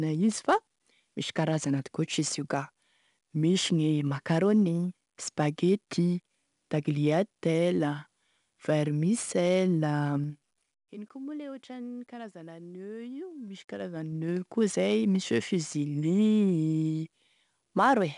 misy fa misy karazany atokotry izy io ka: misy gne macaroni, spaghetti, tagliatelle, vermicelle, ino koa moa le ohatrany karazana nœud misy karazany noeud io koa zay, misy hoe fusili, maro e.